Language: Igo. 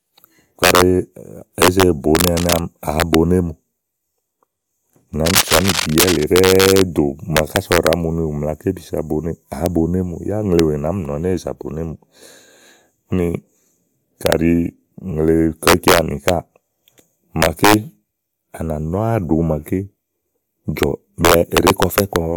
kaɖi èé ze bòoné ɛnɛ́ àámì, àá boné mù màámi sò ánìbiìyɛ̀ lèe ɖɛ́ɛ́ ɖòó ɖo ɛnɛ́ màa ɔwɔ ɖàá mu ni ú ná mla mla ké zi zàa bòoné, àá boné mù yá ùŋle wèe nàá mì nɔ̀ɔ ni éè zàa bòoné mùù úni kàɖi ùŋle kɔ̀ɔ íkeanì káà màa ànà nɔ̀ áàɖo màaké jɔ̀, blɛ̀ɛ kaɖi è ɖèé ke ɔfɛ kɔ